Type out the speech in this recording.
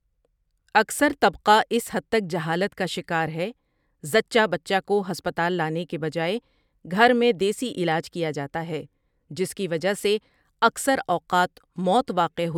اکثر طبقہ اس حد تک جہالت کا شکار ہے ذچہ بچہ کو ہسپتال لانے کے بجائے گھر میں دیسی علاج کیا جاتا ہے جس کی وجہ سے اکثر اوقات موت واقع